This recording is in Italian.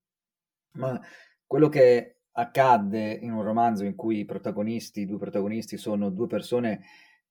Ma quello che accadde in un romanzo in cui i protagonisti, i due protagonisti sono due persone